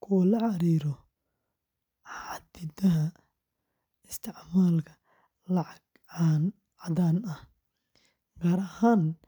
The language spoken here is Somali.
kuwo la xiriiray xaddidaadda isticmaalka lacag caddaan ah, gaar ahaan